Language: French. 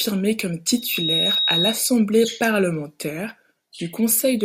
confirmé comme titulaire à l'assemblée parlementaire du Conseil de